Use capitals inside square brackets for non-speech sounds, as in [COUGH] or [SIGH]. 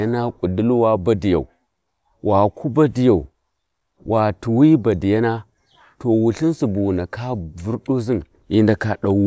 ƙudili wa badiyau waku [NOISE] badiyau wa tuwuyi baliyana to wulthun Subu wu ndaka vudusi [NOISE] hi ndaka dauwuu